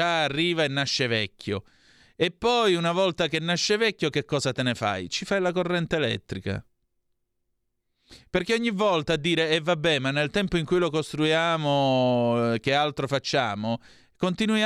già arriva e nasce vecchio. E poi una volta che nasce vecchio che cosa te ne fai? Ci fai la corrente elettrica. Perché ogni volta a dire, e eh vabbè, ma nel tempo in cui lo costruiamo, eh, che altro facciamo? Continuiamo